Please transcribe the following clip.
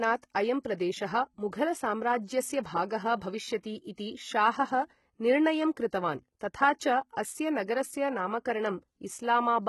अयं प्रदेशः मुघलसाम्राज्यस्य भागः भविष्यति इति शाहः निर्णयं कृतवान् तथा च अस्य नगरस्य नामकरणं इस्लामाबाद्